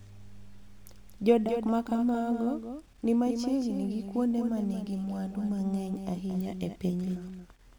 Jodak ma kamago ni machiegni gi kuonde ma nigi mwandu mang�eny ahinya e pinyno.